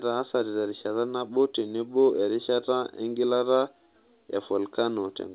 netaasate terishat nabo tenebo erishata engilata e volkeno tenkop.